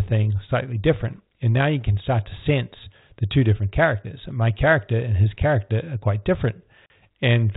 thing slightly different. And now you can start to sense the two different characters. My character and his character are quite different. And